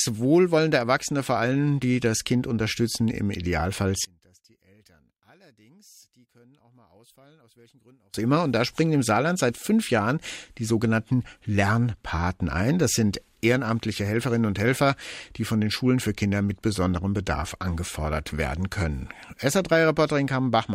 Wohlwollende Erwachsene vor allem, die das Kind unterstützen. Im Idealfall sind das die Eltern. Allerdings, die können auch mal ausfallen, aus welchen Gründen auch immer. Und da springen im Saarland seit fünf Jahren die sogenannten Lernpaten ein. Das sind ehrenamtliche Helferinnen und Helfer, die von den Schulen für Kinder mit besonderem Bedarf angefordert werden können. SA3-Reporterin Carmen Bachmann